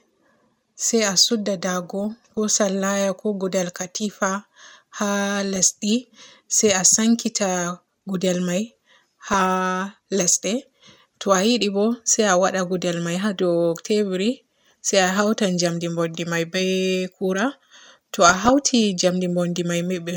se a sudda daago ko sallaya ko gudel katifa haa lesdi, se a sankita gudel may haa lesde. To a yiidi bo se a waada guudel may haa ɗou teburi se a hauta jamdi boddi may be kura. Ta hauti jamdi boddi may be-be